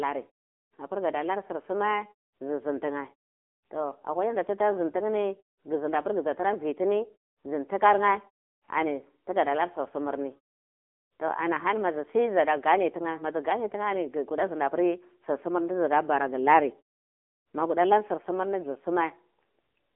lari apir gada lar sir sumai dzi zim tune toh apayunda ti dzi tara ndi tine nhi ghi ndi apir itara vitini dzi ntikar nhe ani tigada lar sur sime ni to ana hani madzi si dzadiyagane tine madzi ghanie tine gu kuta zindap ri sur sime tuza bara gi lari makwada lar sur sumer nhch ghi lari dzi suma